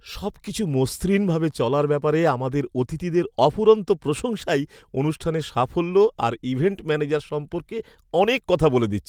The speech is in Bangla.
সবকিছু মসৃণ ভাবে চলার ব্যাপারে আমাদের অতিথিদের অফুরন্ত প্রশংসাই অনুষ্ঠানের সাফল্য আর ইভেন্ট ম্যানেজার সম্পর্কে অনেক কথা বলে